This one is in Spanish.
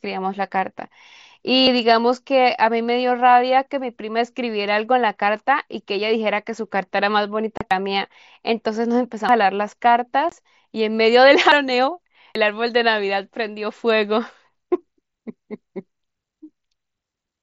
escribíamos la carta. Y digamos que a mí me dio rabia que mi prima escribiera algo en la carta y que ella dijera que su carta era más bonita que la mía. Entonces nos empezamos jalar las cartas y en medio del jaloneo, el árbol de Navidad prendió fuego.